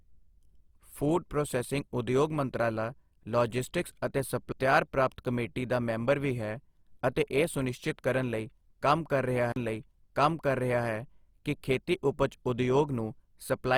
food processing ਉਦਯੋਗ ਮੰਤਰਾਲਾ logistics ਅਤੇ ਸਪਲਾਈ ਇਖ਼ਤਿਆਰ ਪ੍ਰਾਪਤ ਕਮੇਟੀ ਦਾ ਮੈਂਬਰ ਵੀ ਹੈ ਅਤੇ ਇਹ ਸੁਨਿਸ਼ਚਿਤ ਕਰਨ ਲਈ ਕੰਮ ਕਰ ਰਿਹਾ ਹੈ ਕਿ ਖੇਤੀ ਉਪਜ ਉਦਯੋਗ ਨੂੰ ਸਪਲਾਈ